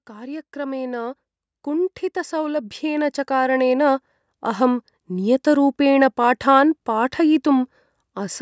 कार्यक्रमेन, कुण्ठितसौलभ्येन च कारणेन, अहं नियतरूपेण पाठान् पाठयितुम्